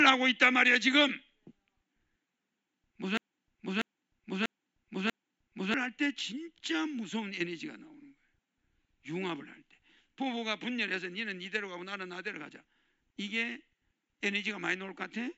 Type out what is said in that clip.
있단 말이야 지금. 무슨지 할 때 진짜 무서운 에너지가 나오는 거예요. 융합을 할 때. 부부가 분열해서 니는 이대로 가고 나는 나대로 가자. 이게 에너지가 많이 나올 것 같아?